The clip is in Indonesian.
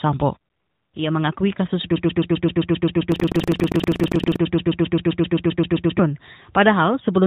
Sampo. Ia mengakui kasus dugaan menurun. Padahal sebelumnya